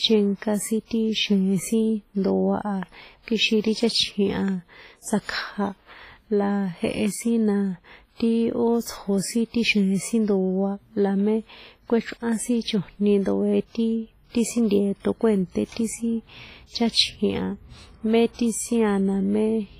kꞌuéchenka sin ti xjee̱n sin ndoa a kixin ti cháchjin a tsakja, la jehe sin na ti ó tsjo sin ti xjee̱n sin ndoa la mé kuéchrꞌán sin chojni ndoe̱ ti, ti sin ntieo̱ kuènṭé ti sin cháchjin a, mé ti sin a namé